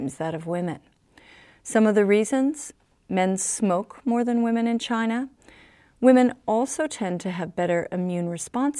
that of women. Some of the reasons men smoke more than women in China. Women also tend to have better immune response